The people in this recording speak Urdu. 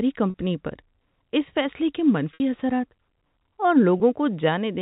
کمپنی پر اس فیصلے کے منفی اثرات اور لوگوں کو جانے